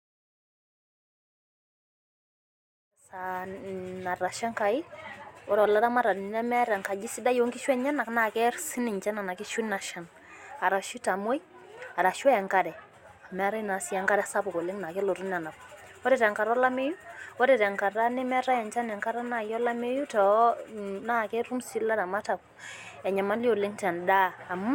kee nena kishu. Ore ene are, naa ore esaa natasha Enkai, ore olaramatani lemeata enkaji sidai oo nkishu enyena naa kear sii ninye nena kishu ina shan, arashu eitamwoi, arashu eya enkare, amu eata naa enkare sapuk naa kelotu nenap. Ore tenkata olameyu, tenkata naaji nemeatai enchan, naa ketum sii ilairamatak enyamali oleng' tendaa, amu